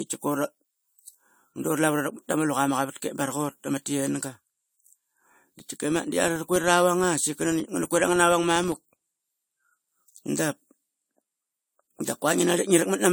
Mudu ralavu tamu luqa ma qavatk ip barak ut ama tienga di magat di iari ruquiram ara vanga saiyika ngna quiram angna vang mamuk dap qua ngi narlep ngi rakmat nama